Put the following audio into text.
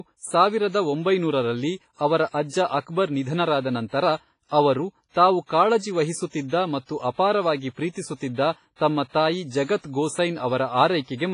ಸಾವಿರದ ಒಂಬೈನೂರರಲ್ಲಿ, ಅವರ ಅಜ್ಜ ಅಕ್ಬರ್ ನಿಧನರಾದ ನಂತರ ಅವರು, ತಾವು ಕಾಳಜಿ ವಹಿಸುತ್ತಿದ್ದ ಮತ್ತು ಅಪಾರವಾಗಿ ಪ್ರೀತಿಸುತ್ತಿದ್ದ, ತಮ್ಮ ತಾಯಿ ಜಗತ್ ಗೋಸೈನ್ ಅವರ ಆರೈಕೆಗೆ